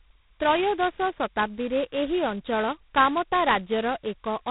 ତ୍ରୟୋଦଶ ଶତାବ୍ଦୀରେ ଏହି ଅଞ୍ଚଳ କାମତା ରାଜ୍ୟର ଏକ